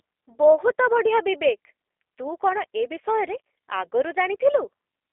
ବହୁତ ବଢ଼ିଆ, ବିବେକ! ତୁ କ'ଣ ଏବିଷୟରେ ଆଗରୁ ଜାଣିଥିଲୁ?